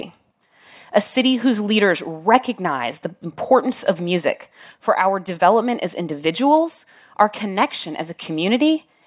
A city whose leaders recognize the importance of music for our development as individuals, our connection as a community,